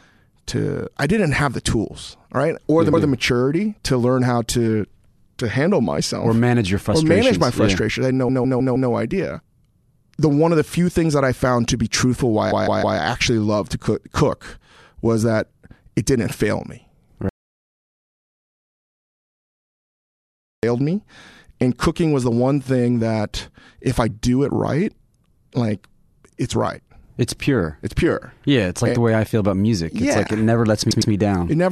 to I didn't have the tools, right? Or yeah. the maturity to learn how to to handle myself or manage your frustrations. Or manage my frustrations. Yeah. I had no idea. The one of the few things that I found to be truthful why I actually loved to cook, cook was that it didn't fail me. Right. failed me and cooking was the one thing that if I do it right, like it's right. It's pure. It's pure. Yeah, it's like and, the way I feel about music. It's yeah. like it never lets me down. It never